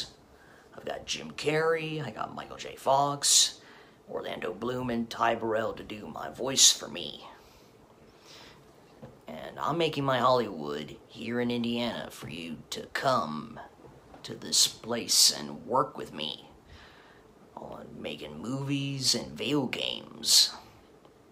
I've got Jim Carrey, I got Michael J. Fox, Orlando Bloom and Ty Burrell to do my voice for me. And I'm making my Hollywood here in Indiana for you to come to this place and work with me on making movies and video games.